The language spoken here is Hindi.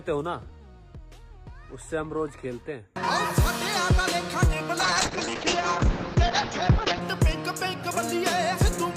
कहते हो ना उससे हम रोज खेलते हैं तेरे फेवरेट पिंक पिंक बलिए